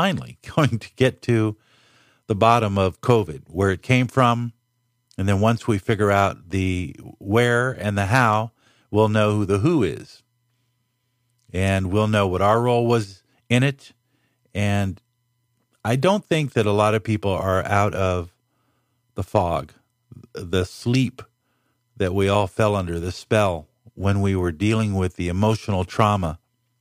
finally going to get to the bottom of COVID, where it came from. And then once we figure out the where and the how, we'll know who the who is. And we'll know what our role was in it and I don't think that a lot of people are out of the fog, the sleep that we all fell under, the spell when we were dealing with the emotional trauma